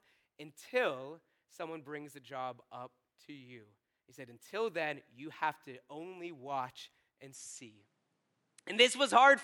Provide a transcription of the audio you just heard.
until someone brings the job up to you. He said, Until then, you have to only watch and see. And this was hard